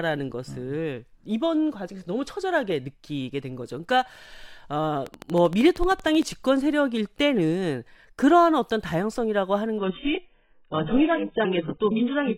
것을 이번 과정에서 너무 처절하게 느끼게 된 거죠. 그러니까 어뭐 미래통합당이 집권 세력일 때는 그러한 어떤 다양성이라고 하는 것이 어, 정의당 입장에서 또 민주당